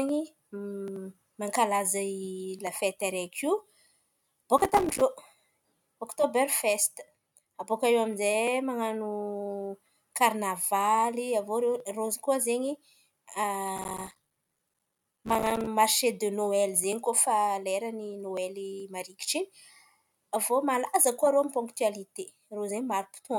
zen̈y mankalaza iô fety araiky io, boaka tamin-drô ôktôber festà. Baka iô aminjay man̈ano karnaval, irô koa zen̈y man̈ano marse de nôely zen̈y koa fa leran’ny nôel marikitry. Avô malaza koa irô amin’ny pônktoalite, mari-potoan̈a